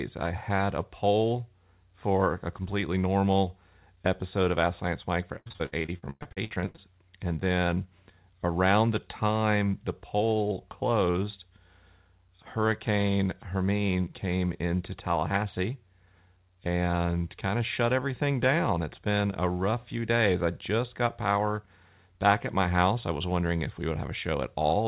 I had a poll for a completely normal episode of Ask Science Mike for episode 80 for my patrons. And then around the time the poll closed, Hurricane Hermine came into Tallahassee and kind of shut everything down. It's been a rough few days. I just got power back at my house. I was wondering if we would have a show at all